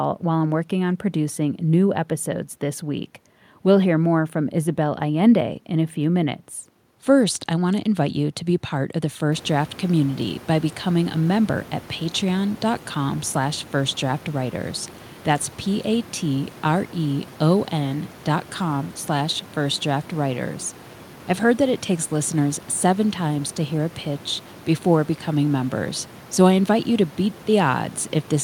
vault while I'm working on producing new episodes this week. We'll hear more from Isabel Allende in a few minutes. First, I want to invite you to be part of the First Draft community by becoming a member at patreon.com slash firstdraftwriters. That's P-A-T-R-E-O-N dot com slash firstdraftwriters. I've heard that it takes listeners seven times to hear a pitch before becoming members. So I invite you to beat the odds. If this